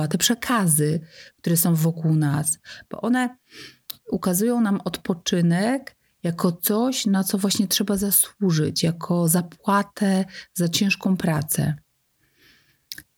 te przekazy, które są wokół nas, bo one ukazują nam odpoczynek jako coś, na co właśnie trzeba zasłużyć, jako zapłatę za ciężką pracę.